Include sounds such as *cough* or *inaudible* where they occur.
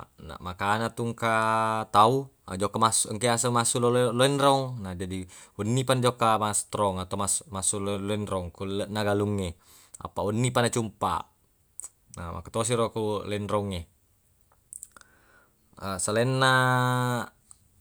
makana tu engka tau na jokka mas- engka yaseng masulo lenrong na jadi wennipa najokka mastrong atau massulo lenrong ku elleq na galungnge apaq wenni pa nacumpa na makkutosiro ku lenrongnge *hesitation* selainna